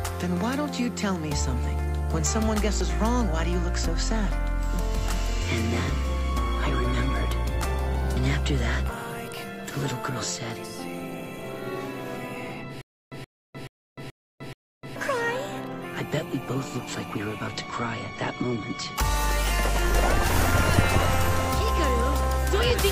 Then why don't you tell me something? When someone guesses wrong, why do you look so sad? And then I remembered. And after that, the little girl said... cry. I bet we both looked like we were about to cry at that moment.